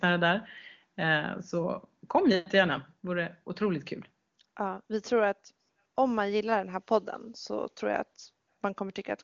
där. Eh, så kom jättegärna, vore otroligt kul. Ja, vi tror att om man gillar den här podden så tror jag att man kommer tycka att